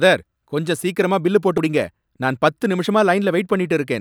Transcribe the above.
Brother! கொஞ்சம் சீக்கிரமா bill போட்டு முடிங்க. நான் பத்து நிமிஷமா லைன்ல வெயிட் பண்ணிட்டு இருக்கேன்.